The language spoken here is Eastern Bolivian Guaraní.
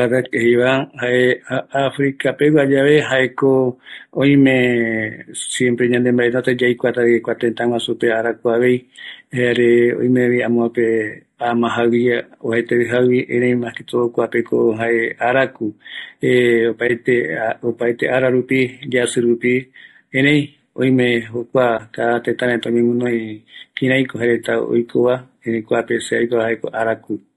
jeeva, jaeko africa pegua yave, jaeko oime siempre yande mbaenduatavi, yaikuatavi kua tëtä guajupe arakuavei, erei oimevi jaïvi, jare oajaete yeye jaïvi, erei kuapeko mas que todo araku opaete, opaete ararupi, yasï rupi, erei oime jokua cada tëtä retä kiraiko jaereta oikova, erei kuape se aikuava jaeko araku.